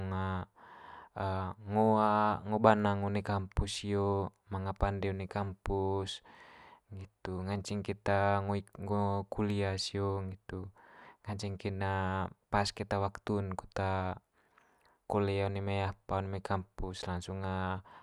ngo ngo bana ngo one kampus sio manga pande one kampus nggitu, nganceng keta ngo ngo kulia sio nggitu, nganceng kin pas keta waktu'n kut kole one mai apa one mai kampus langsung ma